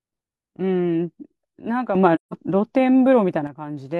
うん。なんかまあ、露天風呂みたいな感じ